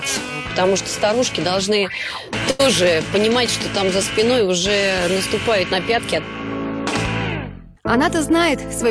Потому что старушки должны тоже понимать, что там за спиной уже наступают на пятки она-то знает, свою